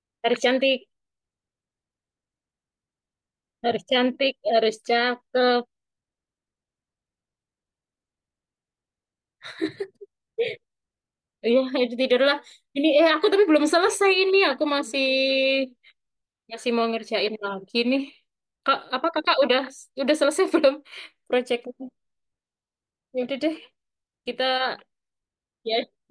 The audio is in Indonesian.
harus cantik harus cantik harus cakep iya itu tidurlah ini eh aku tapi belum selesai ini aku masih masih mau ngerjain lagi nih kak apa kakak udah udah selesai belum proyeknya ya udah deh kita ya